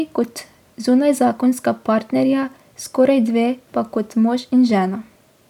kot zunajzakonska partnerja, skoraj dve pa kot mož in žena.